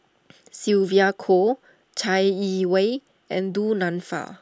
Sylvia Kho Chai Yee Wei and Du Nanfa